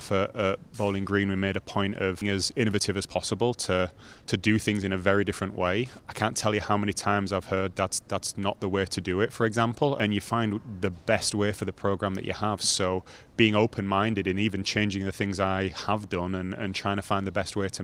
at, at Bowling Green, we made a point of as innovative as possible to to do things in a very different way. I can't tell you how many times I've heard that's that's not the way to do it, for example, and you find the best way for the program that you have. So being open minded and even changing the things I have done and, and trying to find the best way to